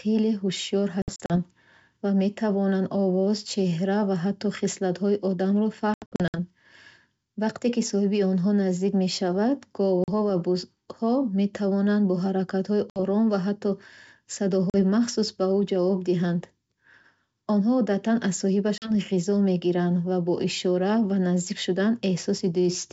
хеле ҳушёр ҳастанд ва метавонанд овоз, чеҳра ва ҳатто хислатҳои одамро фарқ кунанд. Вақте ки соҳиби онҳо наздик мешавад, говҳо ва бузҳо метавонанд бо ҳаракатҳои ором ва ҳатто садоҳои махсус ба ӯ ҷавоб диҳанд. Онҳо одатан аз соҳибашон ғизо мегиранд ва бо ишора ва наздик шудан эҳсоси дӯстӣ